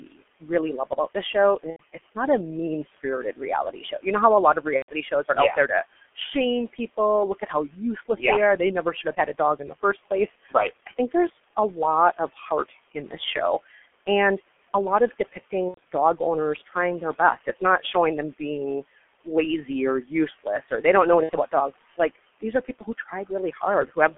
really love about this show is it's not a mean spirited reality show. You know how a lot of reality shows are yeah. out there to shame people, look at how useless yeah. they are, they never should have had a dog in the first place. Right. I think there's a lot of heart in this show. And a lot of depicting dog owners trying their best. It's not showing them being lazy or useless or they don't know anything about dogs. It's like these are people who tried really hard, who have